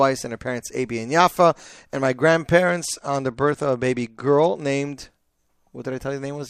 Weiss, and her parents Abi and Yafa, and my grandparents on the birth of a baby girl named. What did I tell you the name was,